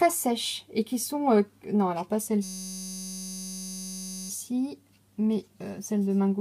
sèches et qui sont euh, non alors pas celle-ci mais euh, celle de main